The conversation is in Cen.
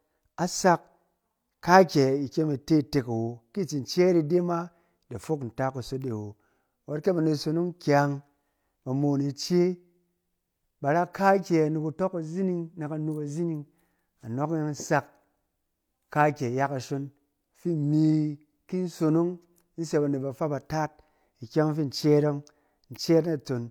a sak kaakyɛ i kyem ite itek awo, ki i tsin cɛɛt ide ma da fok nta kusot e awo. Wɛt ke banet sonong kyang, ba moon ice, ba ra kaakyɛ ni kuto kuzining na kanu kuzining, anɔng e sak kaakyɛ ya kashon, fi imi ki in sonong, in sɛ banet bafa, bataat, ikyɛng ɔng fin in cɛɛt ɔng. In cɛɛt naton